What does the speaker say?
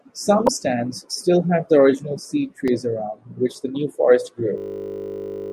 Some stands still have their original seed trees around which the new forest grew.